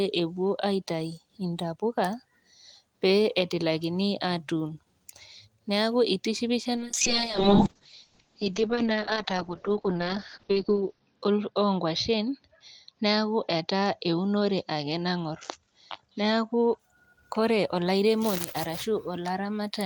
epuo aitayu intapuka, pee etilakini atuun. Neaku keitishipisho ena siai amu amu eidipa naa ataakutu Kuna peko o nkwashen neaku etaa eunore ake nang'or, neaku Kore olairemoni arashu olaramatani